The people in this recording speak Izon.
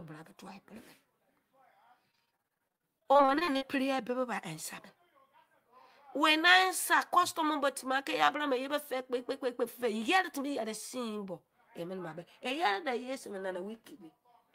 bra tuwa o mene ene prayer bo be be answer wen answer, question ne ke timi yere sin bo emene ba bo e yere de ye se nanawei kile